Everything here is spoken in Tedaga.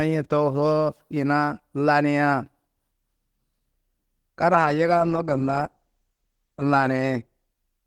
maîe tohoo yina laniã. Karaha-ã yigannu gunna laniĩ.